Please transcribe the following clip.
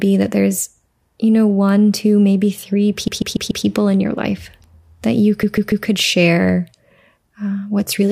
be that there's, you know, one, two, maybe three people in your life that you could share uh, what's really